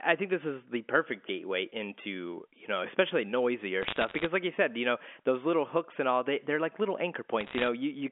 I think this is the perfect gateway into you know, especially noisier stuff because, like you said, you know, those little hooks and all they they're like little anchor points. You know, you you